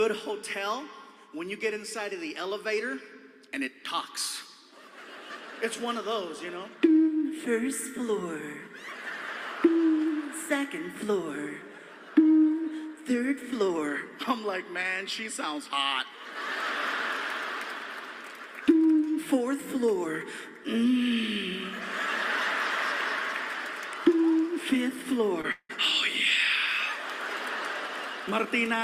hotel when you get inside of the elevator and it talks. It's one of those, you know. First floor. Second floor. Third floor. I'm like, man, she sounds hot. Fourth floor. Mm. Fifth floor. Martina